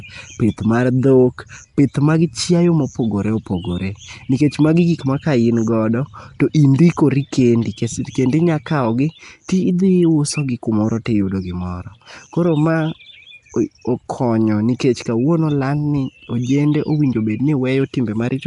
pith mar dhok ,pith mag chiemo mopogore opogore nikech magi gik ma ka in godo, to indikori kendi, kendo inya kawogi tidhi iusogi kumoro tiyudo gimoro. Koro ma okonyo nikech kawuono olandni ojende owinjo obedni weyo timbe maricho